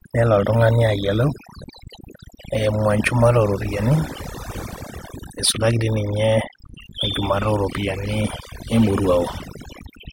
nelo oltung'ani ayiolou eimu enchumata oropiyiani eisulaki dii ninye enchumata oropiyiani emoruao,